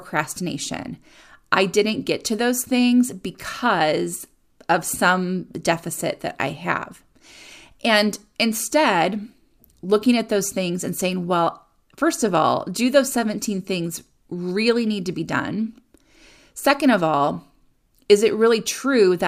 procrastination. I didn't get to those things because of some deficit that I have. And instead, looking at those things and saying, well, first of all, do those 17 things really need to be done? Second of all, is it really true that